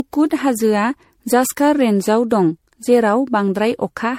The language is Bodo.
मुकुट हाजोआ जास्कार रेन्जआव दं, जेराव बांद्राय अखा